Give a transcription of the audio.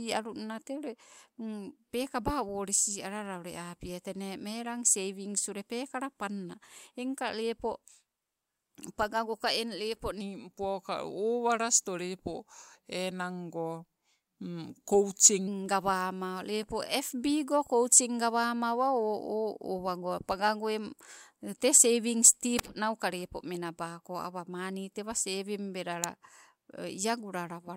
alunna tee ule, pekaba wolisi alala ule apie tee melang sewins ule peekala panna. Engka lepo pagagoka eng lepo nimmpo ka owalas to lepa, enango kotsin gawama, lepo fb go kotsin gawama awa oh owago pagago eng. Te sewins stip nauka lepo menabako, awa maani tewa sewimbela la iagulalawaloda